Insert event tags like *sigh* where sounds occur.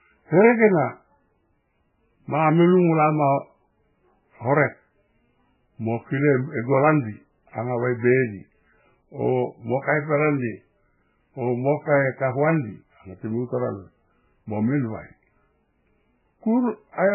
herek ena manga me lung mo lalma horek mo kil e *hesitation* gol andi anga va e be di o mo ka e per andi o mo ka e ka huandi anga time utor aloi mo men vai kur